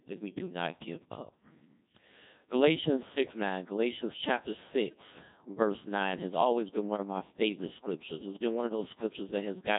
if we do not give up. Galatians 6 9, Galatians chapter 6, verse 9 has always been one of my favorite scriptures. It's been one of those scriptures that has gotten